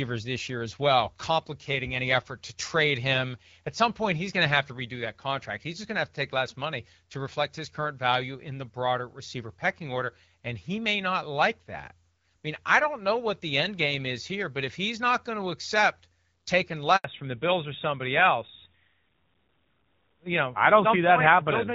this year as well, complicating any effort to trade him. At some point, he's going to have to redo that contract. He's just going to have to take less money to reflect his current value in the broader receiver pecking order, and he may not like that. I mean, I don't know what the end game is here, but if he's not going to accept taking less from the Bills or somebody else, you know, I don't see point, that happening. The Bills may